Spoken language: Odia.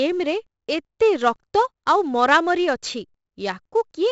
ଗେମ୍‌ରେ ଏତେ ରକ୍ତ ଆଉ ମରାମରି ଅଛି । ୟାକୁ କିଏ